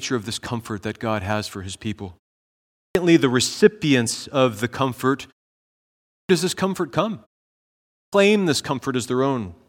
of this comfort that God has for his people? Secondly, the recipients of the comfort. does this comfort come? claim this comfort as their own?